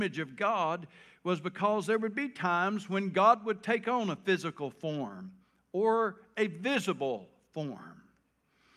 of God was because there would be times when God would take on a physical form or a visible form.